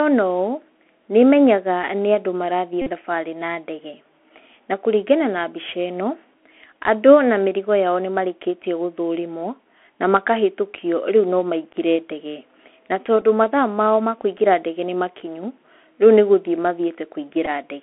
ndona ũũ, nĩ menyaga nĩ andũ marathiĩ thabarĩ na ndege. Na kũringana na mbica ĩno, andũ na mĩrigo yao nĩ marĩkĩtie gũthũrimwo, na makahĩtũkio rĩu no maingĩre ndege. Na tondũ mathaa mao ma kwĩngĩra ndege nĩ makinyu, rĩu nĩ gũthiĩ mathiĩte kũingĩra ndege.